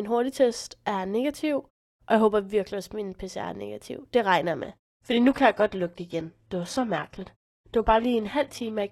hurtigtest er negativ, og jeg håber virkelig også, at min PCR er negativ. Det regner jeg med. Fordi nu kan jeg godt lugte igen. Det var så mærkeligt. Det var bare lige en halv time, jeg ikke